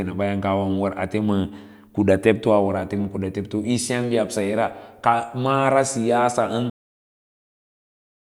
a war ate ma kuda tebto, a war ate ma kuda tebto amara siyasa an